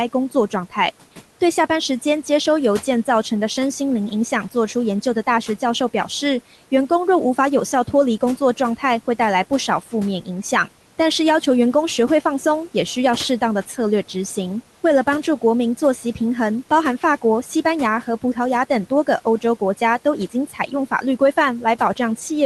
工作状态。对下班时间接收邮件造成的身心灵影响做出研究的大学教授表示，员工若无法有效脱离工作状态，会带来不少负面影响。但是，要求员工学会放松，也需要适当的策略执行。为了帮助国民作息平衡，包含法国、西班牙和葡萄牙等多个欧洲国家都已经采用法律规范来保障企业